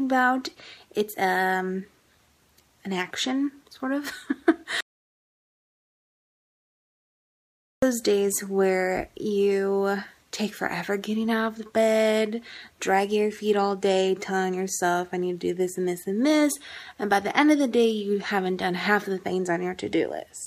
about. It's um, an action, sort of. those days where you take forever getting out of the bed, drag your feet all day, telling yourself, I need to do this and this and this. And by the end of the day, you haven't done half of the things on your to do list.